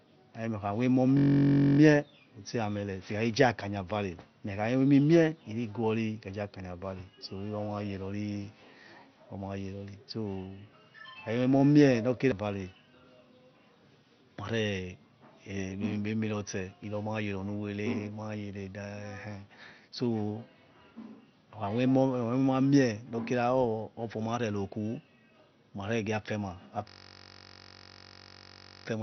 Amime okhamie omo mie tiamere meme khamie mi mie irighori erezakanya vara so iromagerori maye rori so okhakhemenimie okerevare emoi mimonote ino mayere onu were then so okhamoi emami emina mie oformare rokhu mareghi afemai afemai